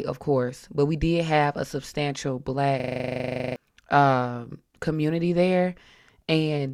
of course, but we did have a substantial black uh, community there, and